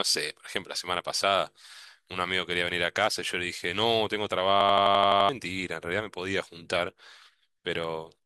sé, por ejemplo, la semana pasada un amigo quería venir a casa y yo le dije, no, tengo trabajo, mentira, en realidad me podía juntar, pero